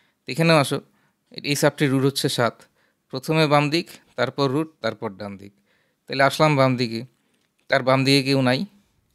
এখানেও আসো এই সাবট্রির রুট হচ্ছে সাত প্রথমে বাম দিক তারপর রুট তারপর ডান দিক তাহলে আসলাম বাম দিকে তার বাম দিকে কেউ নাই